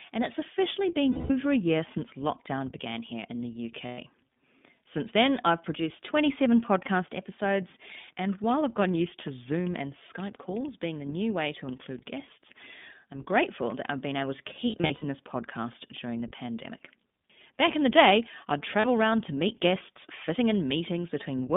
and it's officially been over a year since lockdown began here in the UK. Since then, I've produced 27 podcast episodes, and while I've gotten used to Zoom and Skype calls being the new way to include guests, I'm grateful that I've been able to keep making this podcast during the pandemic. Back in the day, I'd travel round to meet guests, fitting in meetings between